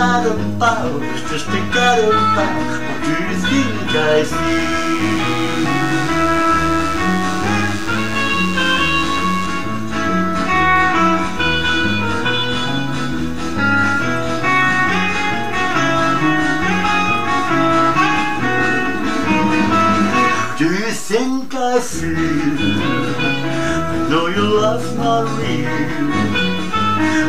mad about is just a gutter back. What do you think I see. think I feel I know your love's not real